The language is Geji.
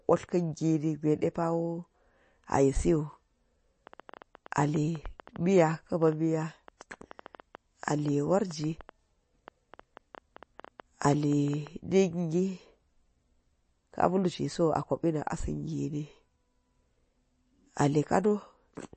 potlir kan gini gwai ɗepa̱wo ayisiu ali miya, ka̱ ba̱n mya ali waji ali ningi, kap lu juisiwo a kopi a asa̱n gini, ali kanos